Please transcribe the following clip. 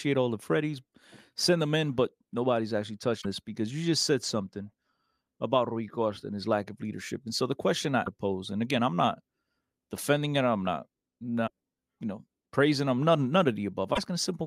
all the Freddies. Send them in, but nobody's actually touched this because you just said something about Rui Costa and his lack of leadership. And so the question I, to pose, and again, I'm not defending it. I'm not not you know praising them, none, none of the above. asking a simple